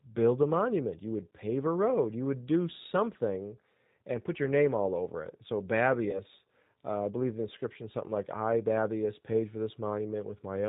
build a monument, you would pave a road, you would do something and put your name all over it. So Babbius, uh, I believe the inscription something like "I Babbius paid for this monument with my